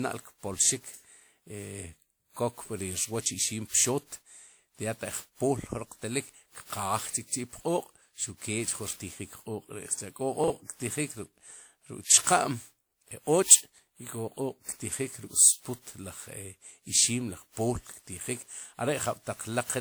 na'l kpolxik e kok ri rwooch ixim pxoot ya taq pool jrok telik, kqaaj chikchi'pq'ooq' xuq kee chju rtijik q'ooq' ri' sicha'k'o q'ooq'ktijik ruk'chqa'm och'i k'o q'ooq'ktijik, ruk'sput las ixiim, laj pool ktijik, are'jab'taq laq